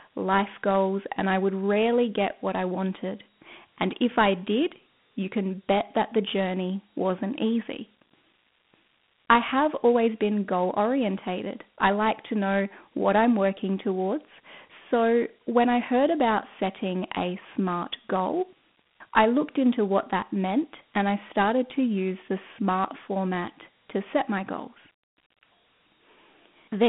life goals, and I would rarely get what I wanted. And if I did, you can bet that the journey wasn't easy. I have always been goal orientated. I like to know what I'm working towards. So when I heard about setting a SMART goal, I looked into what that meant and I started to use the SMART format to set my goals. There